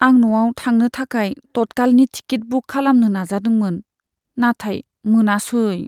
आं न'आव थांनो थाखाय तत्कालनि टिकेट बुक खालामनो नाजादोंमोन, नाथाय मोनासै।